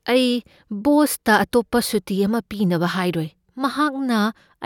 ꯑꯩ ꯕꯣꯁꯇ ꯑꯇꯣꯞꯄ ꯁꯨꯇꯤ ꯑꯃ ꯄꯤꯅꯕ ꯍꯥꯏꯔꯣꯏ꯫ ꯃꯍꯥꯛꯅ